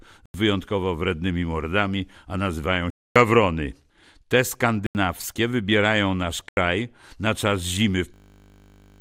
wyjątkowo wrednymi mordami, a nazywają gawrony. Te skandynawskie wybierają nasz kraj na czas zimy w